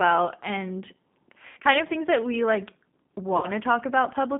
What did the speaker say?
about and kind of things that we like want to talk about publicly,